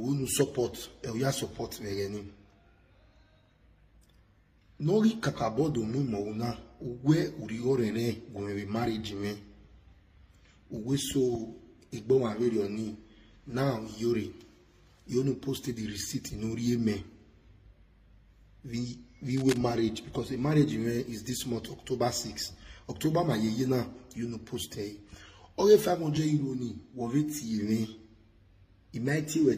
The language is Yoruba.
òun support ẹ̀ ó yá support rẹ̀ yẹn n'ori kakabodo mu ma ona uwe uriorere gụnyere marriage me uwe so wa radio oni now yori yonu posted the receipt n'ori eme viwe marriage because a marriage me is this month October 6 October ma yeye na yonu posted ore 500 euro ni wove ti eme imaiti